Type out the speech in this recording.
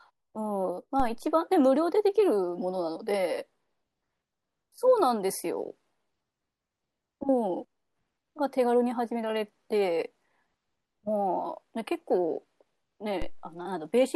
うん。まあ一番ね、無料でできるものなので、そうなんですよ。うん。が手軽に始められて、まあ、ね、結構、ね、あのなんだベーシ